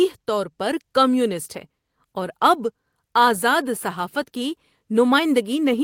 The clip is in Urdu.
طور پر کمیونسٹ ہے اور اب آزاد صحافت کی نمائندگی نہیں